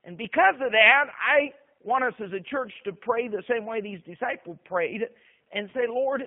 And because of that, I want us as a church to pray the same way these disciples prayed and say, Lord,